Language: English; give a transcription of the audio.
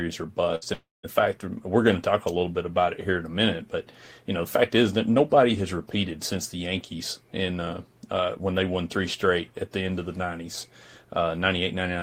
Series or bust. And the fact we're going to talk a little bit about it here in a minute, but, you know, the fact is that nobody has repeated since the Yankees in uh, uh when they won three straight at the end of the 90s uh, 98, 99,